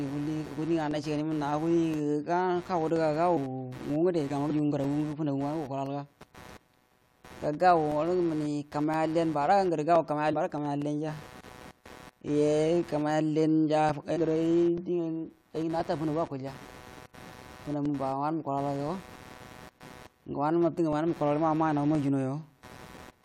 nacie gani mənna hugulani ngwə gama kagudə ya gau nguda gama ganjuə ngəra gungə wane gukulan rə mənie gərə gaw kamay ba gəra kamay alliyaja yeh kannay yel jaj die aygə nata fənaga akuəlja fənamu bagangə wanə mukula lauyo wanə larte ngamu ngwə manaw manjunau yo